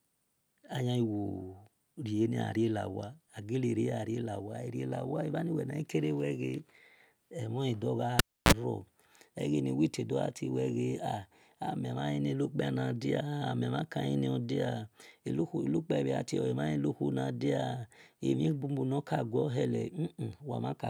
ayan khi wo renia arie lawa agale rie arie luwa agharie luwa ehani anghi kere nia ghe emhon dogha ro egheni wi telogha tie wel ghe al menmhanle erio enokpiana dia memhan kalen irio enokhuo na dia emhi bubu nor ka gue oka vio lehe huhu wa mhan